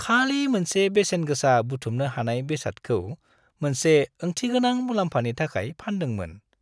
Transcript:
खालि मोनसे बेसेनगोसा बुथुमनो हानाय बेसादखौ मोनसे ओंथिगोनां मुलाम्फानि थाखाय फानदोंमोन।